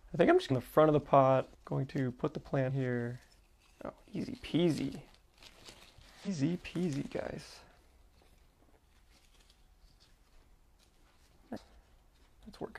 I think I'm just the front of the pot. Going to put the plant here. Oh, easy peasy. Easy peasy, guys. It's working